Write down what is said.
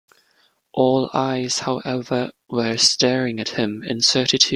All eyes, however, were staring at him in certitude